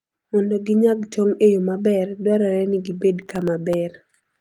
Mondo ginyag tong' e yo maber, dwarore ni gibed kama ber.